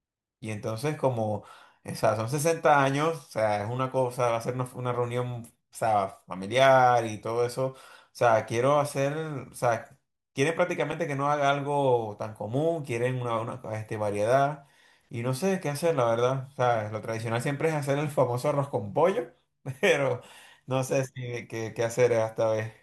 y entonces como, o sea, son 60 años, o sea, es una cosa, va a ser una, una reunión, o sea, familiar y todo eso. O sea, quiero hacer, o sea, quieren prácticamente que no haga algo tan común, quieren una, una, este, variedad. Y no sé qué hacer, la verdad. O sea, lo tradicional siempre es hacer el famoso arroz con pollo, pero no sé si, qué, qué hacer esta vez.